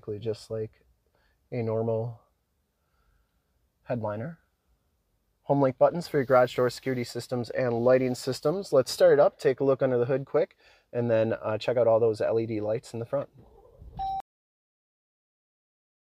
just like a normal headliner. HomeLink buttons for your garage door security systems and lighting systems. Let's start it up, take a look under the hood quick, and then uh, check out all those LED lights in the front.